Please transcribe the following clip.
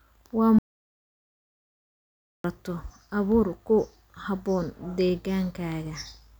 Waa doorato abuur ku habboon deegaankaaga.